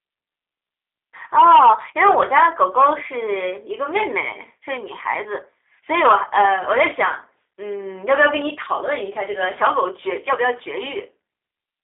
哦，因为我家狗狗是一个妹妹，是个女孩子，所以我呃我在想，嗯，要不要跟你讨论一下这个小狗绝要不要绝育？